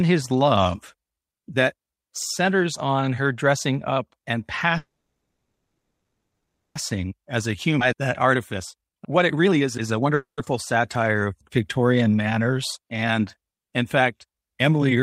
his love that centers on her dressing up and passing as a human. buy that artifice what it really is is a wonderful satire of Victorian manners. And in fact, Emily